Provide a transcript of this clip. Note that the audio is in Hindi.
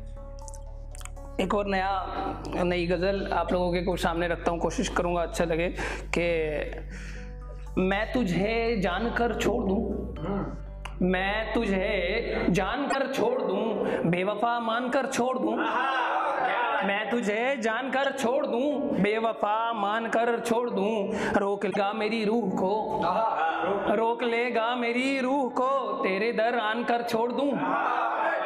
एक और नया नई गज़ल आप लोगों के को सामने रखता हूँ कोशिश करूँगा अच्छा लगे कि मैं तुझे जानकर छोड़ दूँ मैं तुझे जानकर छोड़ दूँ बेवफा मानकर छोड़ दूँ मैं तुझे जानकर छोड़ दूँ बेवफा मानकर छोड़ दूँ रोक लेगा मेरी रूह को रोक लेगा मेरी रूह को तेरे दर आन कर छोड़ दूँ